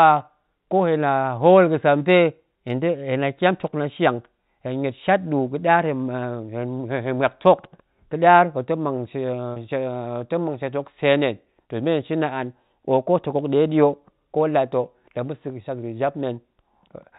ko hen la hool ga̱sampe, hen dei hen la kyam tok la shiang, hen niet shat ɗu, ga̱ɗaar hen muak tok, ga̱ɗaar muop tong mang shat hok seen nhen, domin hen shin aan, ko tok hok nɗeɗi ho ko lat ho la ma̱sa̱ ga̱shak nda̱ jap men,